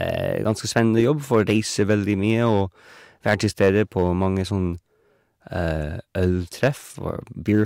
Ganske spennende jobb, får reise veldig mye og være til stede på mange sånn øltreff, or beer